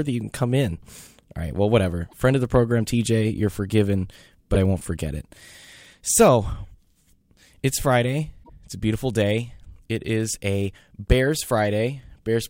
that you can come in. All right, well, whatever. Friend of the program, TJ, you're forgiven, but I won't forget it. So, it's Friday. It's a beautiful day. It is a Bears Friday. Bears